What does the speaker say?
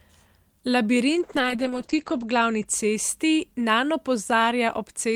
Labirint najdemo tik ob glavni cesti, nanj opozarja